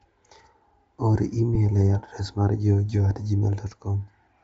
Or imel e adres mar JoeJoe@gmail.com